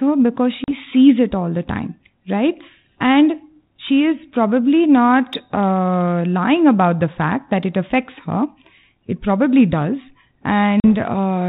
her because she sees it all the time right and she is probably not uh, lying about the fact that it affects her it probably does and uh,